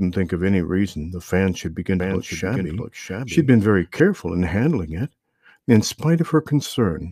think of any reason the fan should begin to look shabby. She'd been very careful in handling it. In spite of her concern,